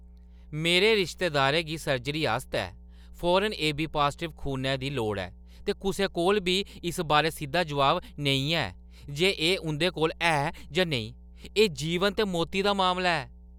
मेरे रिश्तेदारै गी सर्जरी आस्तै फौरन एबी-पाजटिव खूनै दी लोड़ ऐ, ते कुसै कोल बी इस बारै सिद्धा जवाब नेईं है जे एह् उं'दे कोल है जां नेईं। एह् जीवन ते मौती दा मामला ऐ!